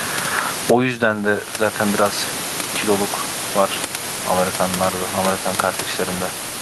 O yüzden de zaten biraz kiloluk var Amerikanlarda, Amerikan kardeşlerimde.